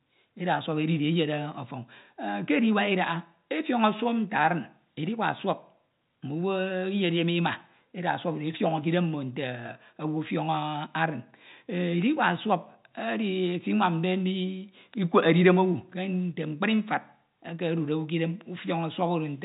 eda suọp eyed ediri, enh ke ediwak suọp, mm’owu Iyere Idem ema, eda suọp oro efiọñọ k’Idem mmo nte owu ofiọnọ adin. Enh ediwak suọp edi sinwamde ndikwehede Idem owu ke nte mkpri mfud eke odude owu k’idem, ufioño suọp oro ntra,